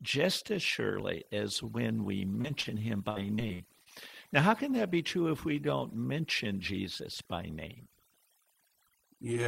just as surely as when we mention him by name. Now, how can that be true if we don't mention Jesus by name? Yes,